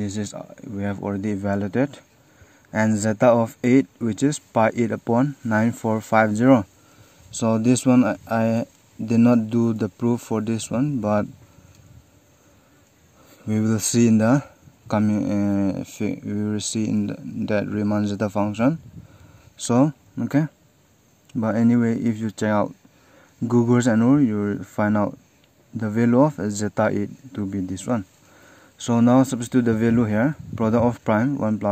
this is uh, we have already evaluated and zeta of 8 which is pi 8 upon 9450 so this one I, I did not do the proof for this one but we will see in the coming uh, we will see in the, that Riemann zeta function so okay but anyway if you check out Google's and all you'll find out the value of zeta 8 to be this one so now substitute the value here product of prime 1 plus